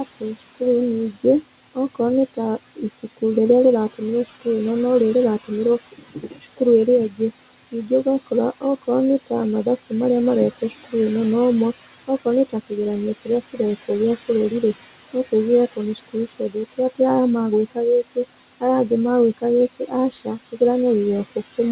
atĩ cukuru nyingĩ, okorwo nĩ ta ibuku rĩrĩa rĩratũmĩrwo cukuru ĩno, no rĩo rĩratũmĩrwo cukuru ĩrĩa ĩngĩ. Ningĩ ũgakora okorwo nĩ ta mathabu marĩa marekwo cukuru ĩno, nomo. Okorwo nĩ ta kĩgernio kĩrĩa kĩrekwo gĩa bũrũri rĩ, no kĩo gĩgekwo nĩ cukuru ciothe. Ti atĩ aya magwĩka gĩkĩ aya angĩ magwĩka gĩkĩ, aca. Kĩgeranio gĩgekwo kĩmwe